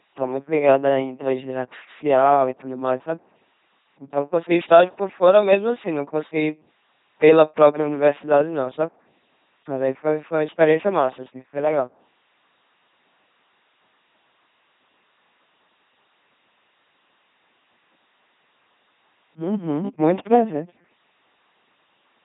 tá muito ligada em inteligência artificial e tudo mais, sabe? Então eu consegui estágio por fora mesmo assim, não consegui pela própria universidade não, sabe? Mas aí foi, foi uma experiência massa, assim, foi legal. Uhum, muito presente.